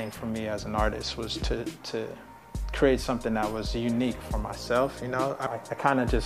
for me as an artist was to, to create something that was unique for myself. You know, I, I kind of just